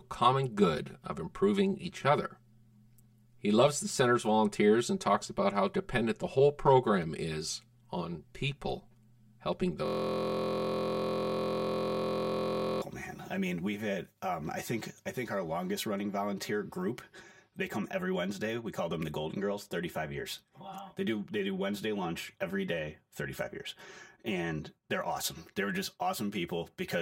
common good of improving each other. He loves the center's volunteers and talks about how dependent the whole program is on people helping those man. I mean, we've had um, I think I think our longest running volunteer group they come every Wednesday. We call them the Golden Girls. Thirty five years. Wow. They do they do Wednesday lunch every day. Thirty five years, and they're awesome. They're just awesome people because